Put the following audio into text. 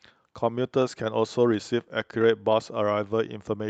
commuters can also receive accurate bus arrival information